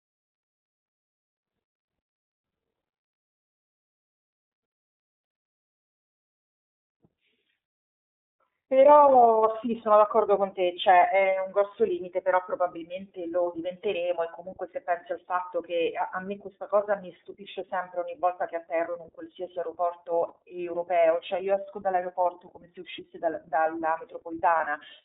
Però sì, sono d'accordo con te, cioè è un grosso limite, però probabilmente lo diventeremo e comunque se pensi al fatto che a, a me questa cosa mi stupisce sempre ogni volta che atterro in un qualsiasi aeroporto europeo, cioè io esco dall'aeroporto come se uscissi dal- dalla metropolitana,